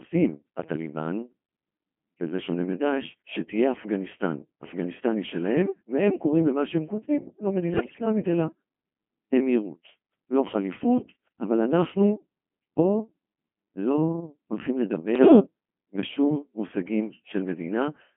רוצים, הטליבן, וזה שונה מדאעש, שתהיה אפגניסטן. אפגניסטן היא שלהם, והם קוראים למה שהם קוראים, לא מדינה אסלאמית, אלא אמירות. לא חליפות, אבל אנחנו פה לא הולכים לדבר בשום מושגים של מדינה,